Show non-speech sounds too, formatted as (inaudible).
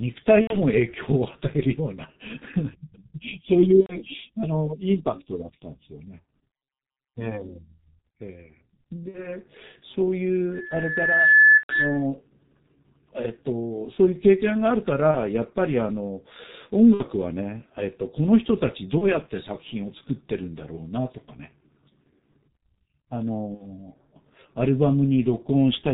肉体も影響を与えるような (laughs) (laughs) そういう、あの、インパクトだったんですよね。ええええで、そういう、あれから、の、えっと、そういう経験があるから、やっぱりあの、音楽はね、えっと、この人たちどやって作品を作ってるんだろうなとかね、あの、アルバムに録音した